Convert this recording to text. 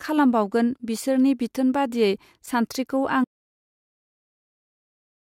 खालामबावगोन बिसोरनि बिथोन बादियै सानस्त्रिखौ आं हागौ?